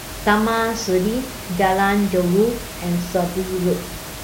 Taman Sireh Jalan Jeruju and Sturdee Road